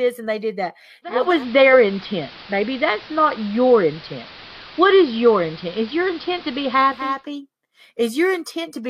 this and they did that. Well, that was their intent. Maybe that's not your intent. What is your intent? Is your intent to be happy? Is your intent to be